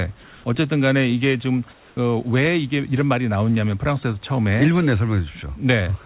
어쨌든 간에 이게 지금 어왜 이게 이런 말이 나왔냐면 프랑스에서 처음에 1분 내 설명해 주십시오. 네.